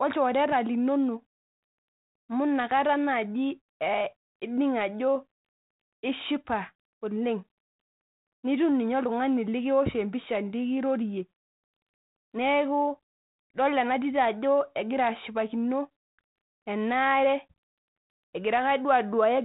olchoreta linonok amu inakata naaji ining ajo ishipa oleng .Nitum ninye oltungani likiwosh empisha nikirorie .Neeku idol ena tito ajo kegira ashipakino enaare egira duake aduaya